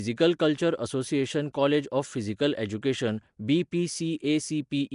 Physical culture association college of physical education BPCACPE.